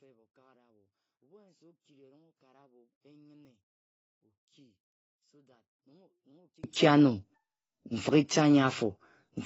feb okara-bho. Ebhu oyen se okiri erong okara-bho, e-nyine, o-ki. so that nong o-ki-ki ano nfig-eti anyi afo,